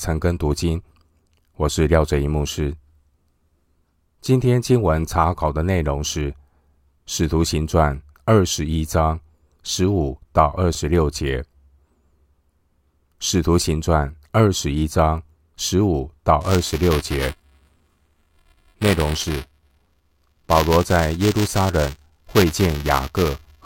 晨更读经，我是廖哲一牧师。今天经文查考的内容是《使徒行传》二十一章十五到二十六节，《使徒行传》二十一章十五到二十六节内容是保罗在耶路撒冷。会见雅各